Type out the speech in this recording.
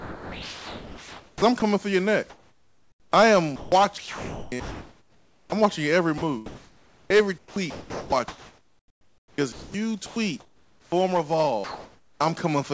or, or you sending me a tweet. Because I'm coming for your neck. I am watching you, Ben. I'm watching every move, every tweet I'm watching. Because if you tweet former Vol, I'm coming for